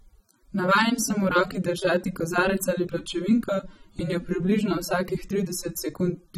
Navajen sem v roki držati kozarec ali pločevinko in jo približno vsakih trideset sekund